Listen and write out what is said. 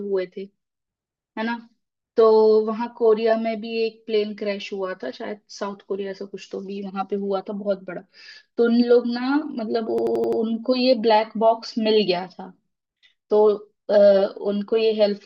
हुए थे है ना तो वहां कोरिया में भी एक प्लेन क्रैश हुआ था शायद साउथ कोरिया से कुछ तो भी वहां पे हुआ था बहुत बड़ा तो उन लोग ना मतलब उनको ये ब्लैक बॉक्स मिल गया था तो अ, उनको ये हेल्पफुल